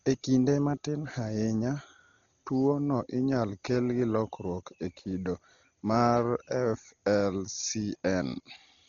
E kinde matin ahinya, tuo no inyalo kel gi lokruok e kido mar FLCN